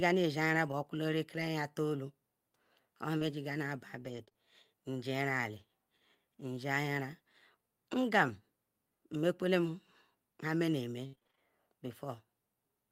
oshi ayaran bu etakiritolu ohari may gigai nu ashin a yanran ngam mmenkwelen han mename befor